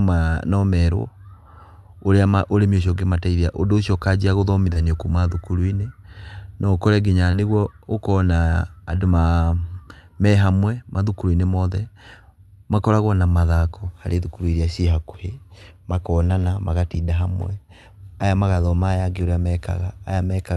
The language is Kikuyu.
merũo ũria ũrĩmi ũcio ũngĩmateithia ũndũ ũcio ũkajia gũthomithio kuuma thukuru-inĩ nginya nĩguo ũkore andũ mehamwe mathukuruinĩ mothe makoragwo na mathako harĩ thukuru iria cirĩ hau makonana magatinda hamwe aya magathoma ũrĩa aya angĩ mekaga aya mekaga